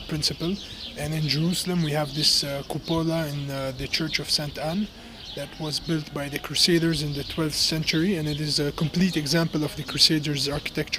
principle. And in Jerusalem we have this cupola in the Church of St. Anne that was built by the Crusaders in the 12th century and it is a complete example of the Crusaders architecture